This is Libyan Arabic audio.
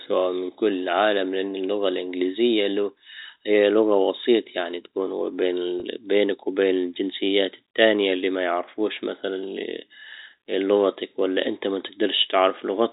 سواء من كل العالم لان اللغة الانجليزية له هي لغة وسيط يعني تكون بين- بينك وبين الجنسيات التانية اللي ميعرفوش مثلا لي لغتك ولا انت متجدرش تعرف لغتهم